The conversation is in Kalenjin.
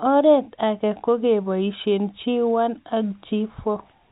oret age kogebaishe G1 ak G4